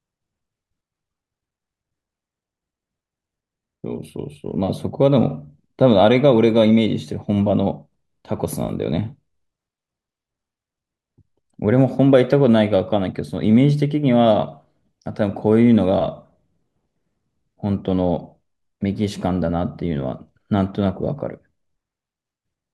そうそうそう。まあ、そこはでも、多分あれが俺がイメージしてる本場のタコスなんだよね。俺も本場行ったことないからわかんないけど、そのイメージ的には、あ、多分こういうのが本当のメキシカンだなっていうのは、なんとなくわかる。